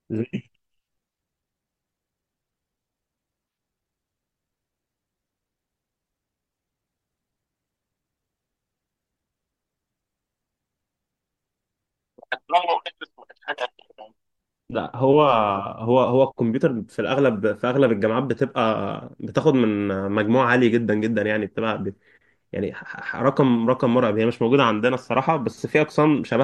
زي لا هو هو هو الكمبيوتر في الاغلب في اغلب الجامعات بتبقى بتاخد من مجموع عالي جدا جدا يعني بتبقى ب- يعني ح- ح- رقم رقم مرعب هي مش موجوده عندنا الصراحه بس في اقسام شبهها